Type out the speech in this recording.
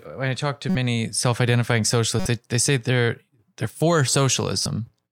when I talk to many self-identifying socialists they, they say they're they're for socialism